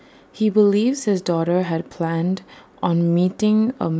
he believes his daughter had planned on meeting A